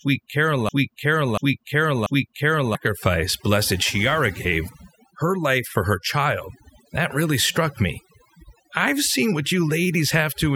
Sweet sacrifice Blessed Chiara gave her life for her child, that really struck me. I've seen what you ladies have to